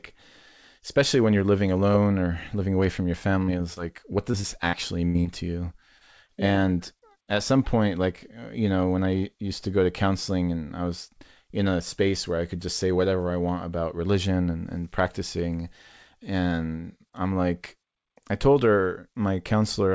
especially when you're living alone or living away from your family it's like what does this actually mean to you yeah. and at some point like uh, you know when i used to go to counseling and i was in a space where i could just say whatever i want about religion and, and practicing and i'm like i told her my counselor